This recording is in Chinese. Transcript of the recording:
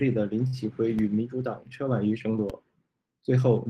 立的林启晖与民主党车宛谕争夺，最后